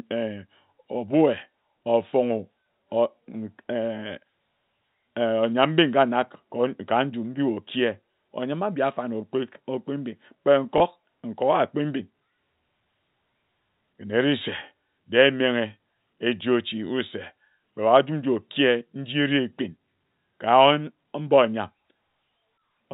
em obue, ofongo or mmh enh oyam abi ngana kor ka nju mbi okier oyama abi afarnor kpek ekpim be kpe nkok nkpok akpi mbing ne erese de emenghe eji ochi wud se kpe baghe njum nji okiyim nji ere ekpin ka mba omagam,